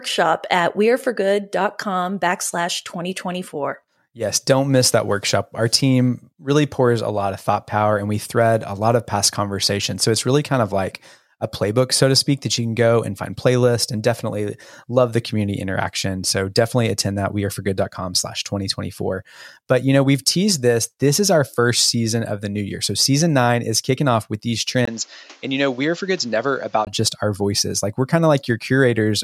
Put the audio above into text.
workshop at weareforgood.com backslash 2024. Yes, don't miss that workshop. Our team really pours a lot of thought power and we thread a lot of past conversations. So it's really kind of like a playbook, so to speak, that you can go and find playlist and definitely love the community interaction. So definitely attend that. We are for good.com slash 2024. But you know, we've teased this. This is our first season of the new year. So season nine is kicking off with these trends. And you know, We Are for Good's never about just our voices. Like we're kind of like your curators